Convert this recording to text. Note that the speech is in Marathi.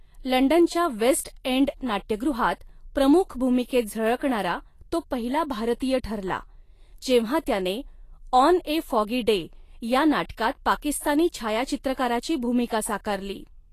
लंडनच्या वेस्ट एंड नाट्यगृहात प्रमुख भूमिकेत झळकणारा तो पहिला भारतीय ठरला, जेव्हा त्याने 'ऑन ए फॉगी डे' या नाटकात पाकिस्तानी छायाचित्रकाराची भूमिका साकारली.